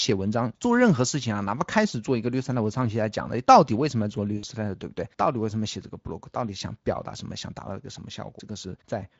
写文章，做任何事情啊，哪怕开始做一个律师呢，我上期来讲的，到底为什么要做律师呢？对不对？到底为什么写这个 blog？到底想表达什么？想达到一个什么效果？这个是在